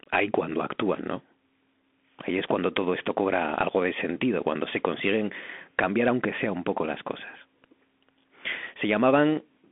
ahí cuando actúan, ¿no? Ahí es cuando todo esto cobra algo de sentido, cuando se consiguen cambiar aunque sea un poco las cosas. Se llamaban